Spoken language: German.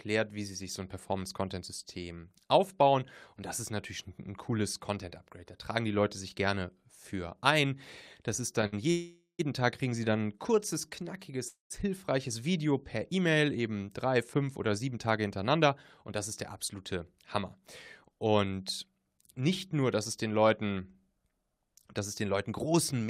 erklärt, wie sie sich so ein Performance-Content-System aufbauen. Und das ist natürlich ein, ein cooles Content-Upgrade. Da tragen die Leute sich gerne für ein. Das ist dann jeden Tag kriegen sie dann ein kurzes, knackiges, hilfreiches Video per E-Mail, eben drei, fünf oder sieben Tage hintereinander. Und das ist der absolute Hammer. Und nicht nur, dass es den Leuten dass es den Leuten großen